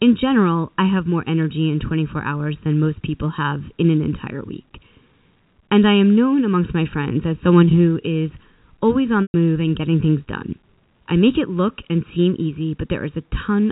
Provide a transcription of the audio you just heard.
In general, I have more energy in 24 hours than most people have in an entire week. And I am known amongst my friends as someone who is always on move and getting things done. I make it look and seem easy, but there is a ton